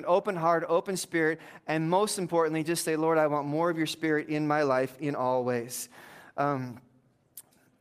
an open heart, open spirit, and most importantly, just say, Lord, I want more of your spirit in my life in all ways. Um,